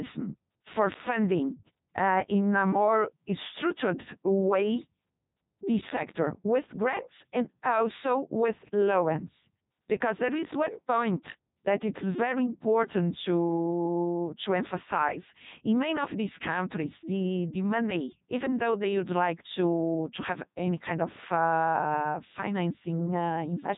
for funding uh, in a more structured way the sector with grants and also with loans. Because there is one point that it's very important to to emphasize. In many of these countries, the the money, even though they would like to to have any kind of uh, financing uh,